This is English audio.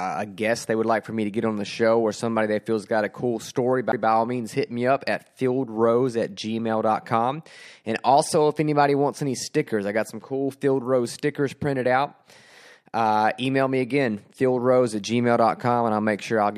uh, a guest they would like for me to get on the show or somebody that feels got a cool story, by all means, hit me up at fieldrose at gmail.com. And also, if anybody wants any stickers, I got some cool Field Rose stickers printed out. Uh, email me again, fieldrose at gmail.com, and I'll make sure I'll